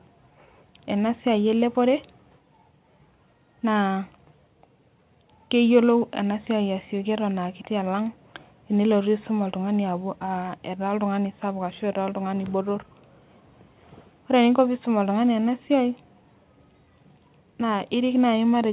enasiai elepore naa keyiolou enasiai asioki eton aakiti alang' enilotu aisum oltung'ani aah etaa oltung'ani sapuk ashu etaa oltung'ani botorr. Ore eninko piisum oltung'ani enasiai naa irik nai matejo